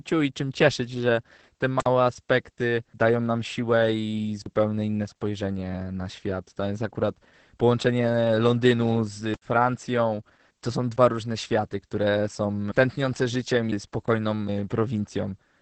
życiu i czym cieszyć, że te małe aspekty dają nam siłę i zupełnie inne spojrzenie na świat. To jest akurat połączenie Londynu z Francją. To są dwa różne światy, które są tętniące życiem i spokojną y, prowincją